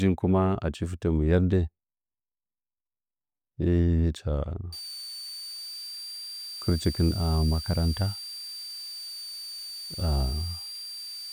kuma achi fətəmɨ yerdə hɨcha pukə tɨkin a makaranta